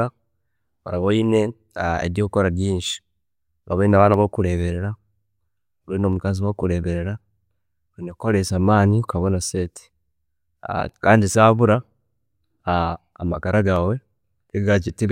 nooba oyine ebyokukora bingi, oraba oyine abaana bokureeberera, oyine omukazi wokureeberera, oyine kukoreesa amaani kabona sente kandi zabura amagara gaawe, tiga